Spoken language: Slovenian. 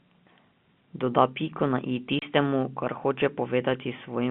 Doda piko na i tistemu, kar hočem povedati s svojim